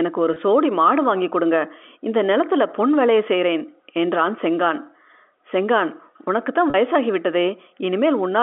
எனக்கு ஒரு சோடி மாடு வாங்கி கொடுங்க இந்த நிலத்தில் பொன் வேலையை செய்கிறேன் என்றான் செங்கான் செங்கான் உனக்கு தான் வயசாகி விட்டதே இனிமேல் உன்னால்